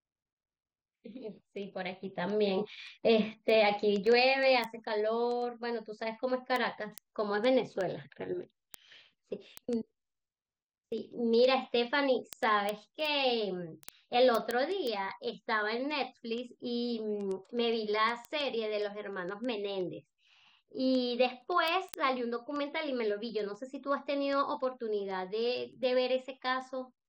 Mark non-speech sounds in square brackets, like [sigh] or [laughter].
[laughs] Sí, por aquí también. Este, aquí llueve, hace calor. Bueno, tú sabes cómo es Caracas, cómo es Venezuela realmente. Sí. Sí, mira, Stephanie, sabes que mm, el otro día estaba en Netflix y mm, me vi la serie de los hermanos Menéndez. Y después salió un documental y me lo vi. Yo no sé si tú has tenido oportunidad de, de ver ese caso.